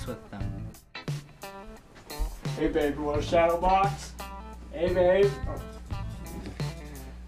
with them. Hey babe, you want a shadow box? Hey babe!